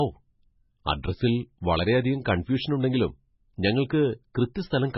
അഡ്രസ്സിൽ വളരെയധികം കൺഫ്യൂഷൻ ഉണ്ടെങ്കിലും ഞങ്ങൾക്ക് കൃത്യ സ്ഥലം